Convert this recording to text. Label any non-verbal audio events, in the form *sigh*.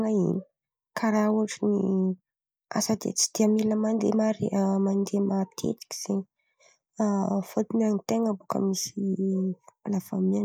in̈y. Karà ohatrin’ny *hesitation* asa tsy de mila mandeha mare mandeha matetitetiky zen̈y. Fôtony an-ten̈a bôka misy la famia